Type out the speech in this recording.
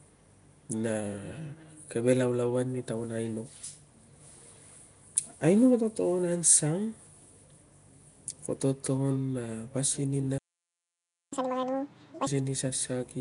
na keve laulauan i taun aino. Aino koto togon a angsang, koto togon a pasin i nas ani manganu, pasin i sasagi